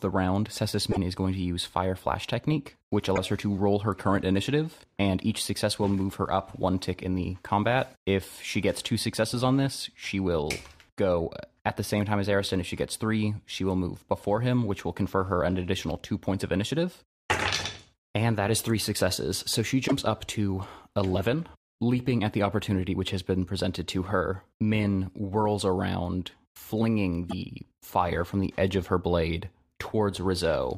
the round, Sesus Min is going to use Fire Flash Technique, which allows her to roll her current initiative, and each success will move her up one tick in the combat. If she gets two successes on this, she will go at the same time as Ariston. If she gets three, she will move before him, which will confer her an additional two points of initiative. And that is three successes. So she jumps up to 11 Leaping at the opportunity which has been presented to her, Min whirls around, flinging the fire from the edge of her blade towards Rizzo.